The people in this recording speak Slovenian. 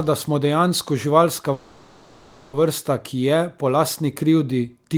Morda smo dejansko živalska vrsta, ki je, po lastni krivdi,